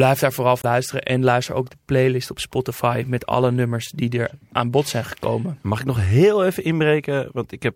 Blijf daar vooral voor luisteren. En luister ook de playlist op Spotify met alle nummers die er aan bod zijn gekomen. Mag ik nog heel even inbreken? Want ik heb